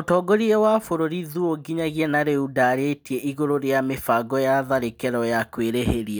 Mũtongoria wa bũrũri Thuo nginyagia na rĩ u ndarĩ tie igũrũ rĩ a mibango ya tharĩ kĩ ro ya kwĩ rĩ hĩ ria